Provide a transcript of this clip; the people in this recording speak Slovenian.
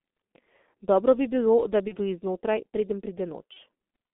Dobro bi bilo, da bili znotraj, preden pride noč.